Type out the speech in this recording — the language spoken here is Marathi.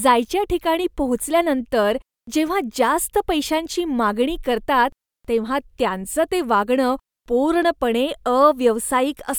जायच्या ठिकाणी पोहोचल्यानंतर जेव्हा जास्त पैशांची मागणी करतात तेव्हा त्यांचं ते वागण पूर्णपणे अव्यावसायिक